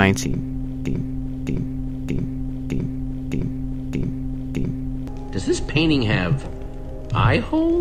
painting. Does this painting have eye